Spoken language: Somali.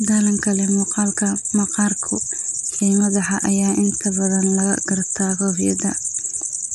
Dhallaanka leh muuqaalka maqaarku ee madaxa ayaa inta badan lagu gartaa koofiyadda